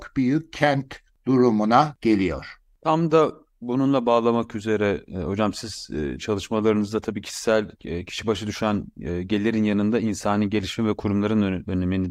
büyük kent durumuna geliyor. Tam da bununla bağlamak üzere e, hocam siz e, çalışmalarınızda tabii kişisel e, kişi başı düşen gelirin yanında insani gelişim ve kurumların önemini